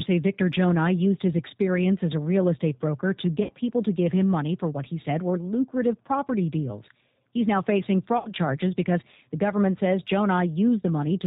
say Victor Jonai used his experience as a real estate broker to get people to give him money for what he said were lucrative property deals. He's now facing fraud charges because the government says Jonai used the money to